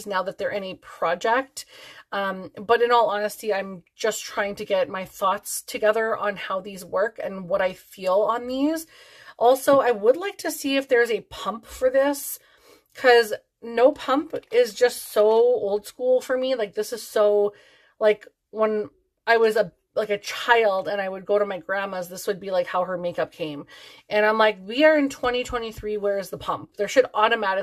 now that they're in a project. Um, but in all honesty, I'm just trying to get my thoughts together on how these work and what I feel on these. Also, I would like to see if there's a pump for this because no pump is just so old school for me. Like this is so like when I was a like a child and I would go to my grandma's, this would be like how her makeup came. And I'm like, we are in 2023. Where is the pump? There should automatically